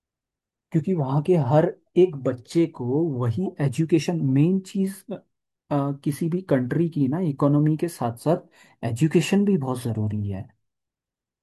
क्योंकि वहाँ के हर एक बच्चे को वही एजुकेशन मेन चीज़ किसी भी कंट्री की ना इकोनॉमी के साथ साथ एजुकेशन भी बहुत ज़रूरी है